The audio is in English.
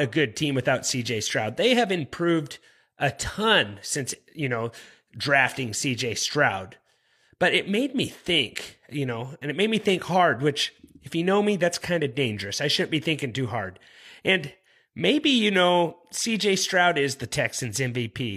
a good team without CJ Stroud. They have improved a ton since, you know, drafting CJ Stroud. But it made me think, you know, and it made me think hard, which if you know me, that's kind of dangerous. I shouldn't be thinking too hard. And Maybe, you know, CJ Stroud is the Texans MVP,